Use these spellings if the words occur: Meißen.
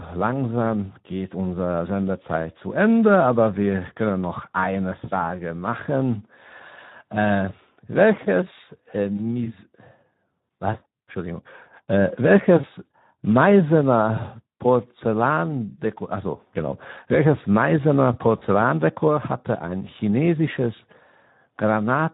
langsam geht unsere Sendezeit zu Ende, aber wir können noch eine Frage machen. Äh, welches äh, Mis Was? Entschuldigung. Äh, welches Meißener Porzellandekor, also genau, welches Meißener Porzellandekor hatte ein chinesisches